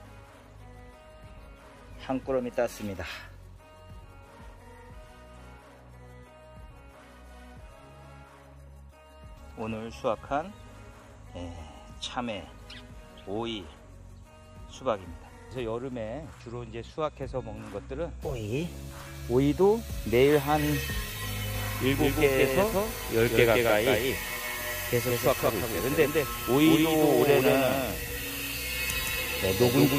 한 꾸러미 땄습니다. 오늘 수확한 예, 참외, 오이, 수박입니다. 그래서 여름에 주로 이제 수확해서 먹는 것들은 오이, 오이도 매일 한 7개에서 10개 가까이 계속 수확하고 있어요. 근데 오이도 올해는 네,